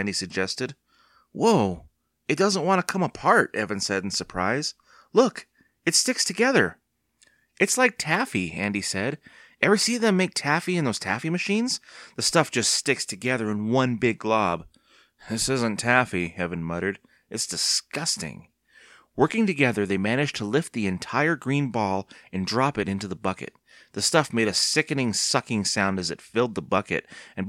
Andy suggested. Whoa, it doesn't want to come apart, Evan said in surprise. Look, it sticks together. It's like taffy, Andy said. Ever see them make taffy in those taffy machines? The stuff just sticks together in one big glob. This isn't taffy, Evan muttered. It's disgusting. Working together, they managed to lift the entire green ball and drop it into the bucket. The stuff made a sickening sucking sound as it filled the bucket, and